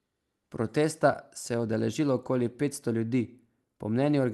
Protesta se je udeležilo okoli petsto ljudi, po mnenju